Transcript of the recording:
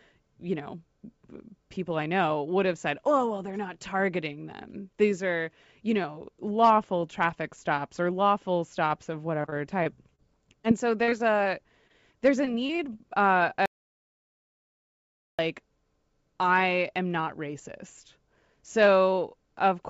you know, people I know would have said, "Oh, well, they're not targeting them. These are, you know, lawful traffic stops or lawful stops of whatever type." And so there's a there's a need uh, um, like I am not racist. So of